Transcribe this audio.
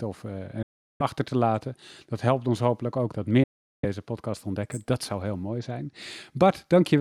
of eh, een achter te laten. Dat helpt ons hopelijk ook dat meer deze podcast ontdekken. Dat zou heel mooi zijn. Bart, dankjewel